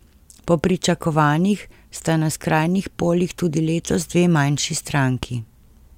Po pričakovanjih sta na skrajnih polih tudi letos dve manjši stranki.